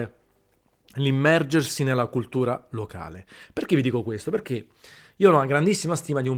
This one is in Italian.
l'immergersi nella cultura locale. Perché vi dico questo? Perché io ho una grandissima stima di un